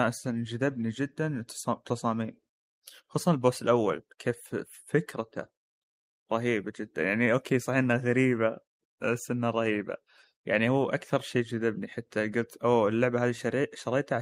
اصلا جذبني جدا تصاميم خصوصا البوس الاول كيف فكرته رهيبه جدا يعني اوكي صحيح انها غريبه بس انها رهيبه يعني هو اكثر شيء جذبني حتى قلت اوه اللعبه هذه شري... شريتها